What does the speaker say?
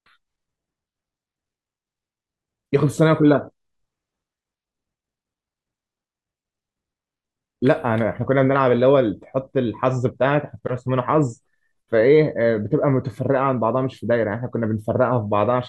ياخد الصينيه كلها لا أنا إحنا كنا بنلعب اللي هو اللي تحط الحظ بتاعك تحط راس منه حظ فإيه آه، بتبقى متفرقة عن بعضها مش في دايرة يعني إحنا كنا بنفرقها في بعضها عشان